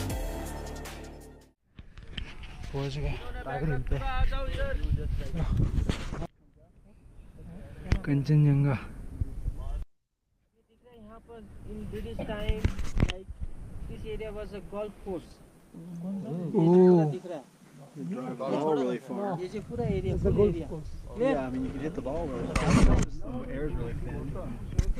कंचनजंगा यहाँ पर in British time like this area was a golf course दिख रहा है You drive the ball really far. It's a golf course. Yeah, I mean you can hit the ball really far. The air is really thin.